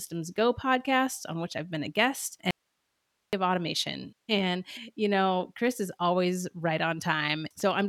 Systems Go podcast on which I've been a guest. And of Automation. And, you know, Chris is always right on time. So I'm